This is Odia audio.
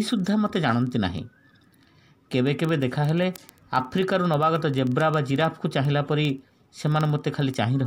ସୁଦ୍ଧା ମୋତେ ଜାଣନ୍ତି ନାହିଁ କେବେ କେବେ ଦେଖାହେଲେ ଆଫ୍ରିକାରୁ ନବାଗତ ଜେବ୍ରା ବା ଜିରାଫକୁ ଚାହିଁଲା ପରି ସେମାନେ ମୋତେ ଖାଲି ଚାହିଁ